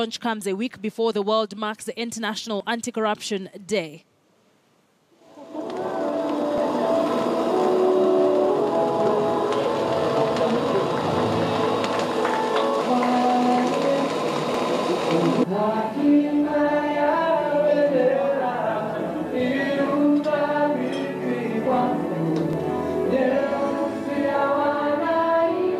launch comes a week before the world marks the International Anti-Corruption Day.